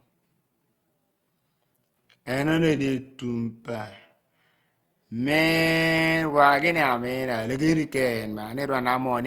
enon edi etum pa miin waghi ni amiin alegheri kheen mo aniir pho ana mo amoghni